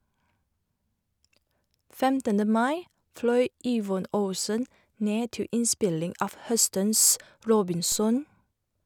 15. mai fløy Yvonne Olsen ned til innspilling av høstens "Robinson".